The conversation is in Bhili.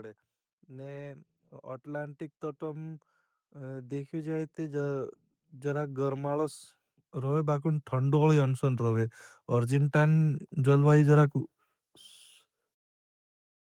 पड़े, ने अट्लांटिक तटम देखिए जायती जराग गर्मालोस रोवे, बाकुं ठंडू अलि अन्शन रोवे, अर्जेंटिनान जलवाई जराग सबू प्रकारन